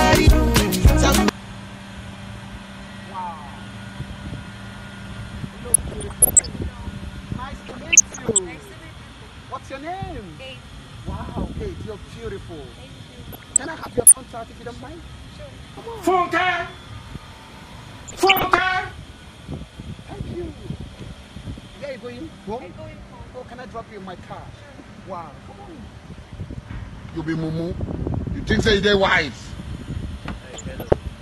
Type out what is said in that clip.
somebody. What's your name? Kate. Wow, Kate, you're beautiful. Thank you. Can I have your contact if you don't mind? Phone time. Phone time. Thank you. Where are you going home? I'm going home. Oh, can I drop you in my car? Sure. Wow. Come on. You be mumu. You think they're they wise? Hey, hello.